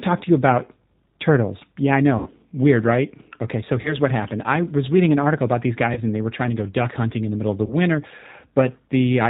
to talk to you about turtles. Yeah, I know. Weird, right? Okay, so here's what happened. I was reading an article about these guys, and they were trying to go duck hunting in the middle of the winter, but the